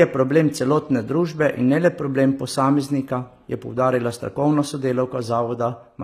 je problem celotne družbe in ne le problem posameznika, je poudarila strokovna sodelavka zavoda